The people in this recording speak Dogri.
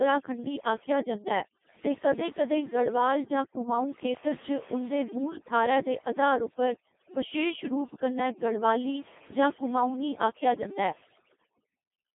उत्तराखंडी आखेआ जंदा ऐ ते कदें कदें गढ़वाल जां कुमाऊं खेतर च उं'दे मूल थाह्‌‌‌रै दे अधार उप्पर बशेश रूप कन्नै गढ़वाली जां कुमांऊँनी आखेआ जंदा ऐ।